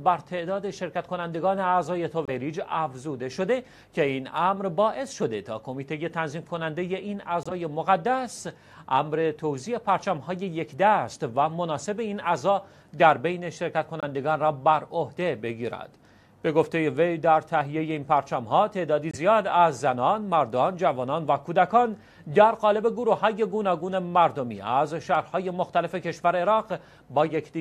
بر تعداد شرکت کنندگان اعضای توبریج افزوده شده که این امر باعث شده تا کمیته تنظیم کننده این اعضای مقدس امر توزیع پرچم های یک دست و مناسب این اعضا در بین شرکت کنندگان را بر عهده بگیرد به گفته وی در تهیه این پرچم ها تعدادی زیاد از زنان، مردان، جوانان و کودکان در قالب گروه های گوناگون مردمی از شهرهای مختلف کشور عراق با یکدیگر